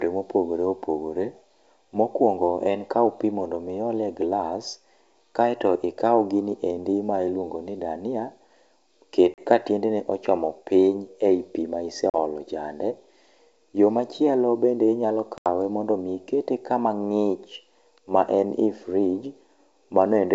mopogore opogore, mokuongo en kau pi mondo mi iol e glass, kae to ikau gini endi ma iluongo ni dania, ket ka tiendene ochomo piny ei pi ma iseolo chande. Yo machielo bende inyalo kawe mondo mi ikete kama ng'ich ma en e fridge, mano endo